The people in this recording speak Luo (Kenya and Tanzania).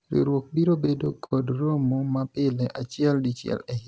riwruok biro bedo kod romo ma pile achiel dichiel e